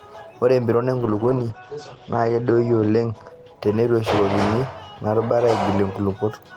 Ore empiron enkulukuoni naa kedoyio oleng' teneitu eshukokini ena rutuba aigilie nkulukuok.